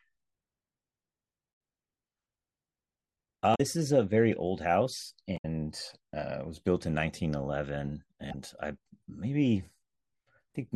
this is a very old house and uh, it was built in 1911. And I maybe I think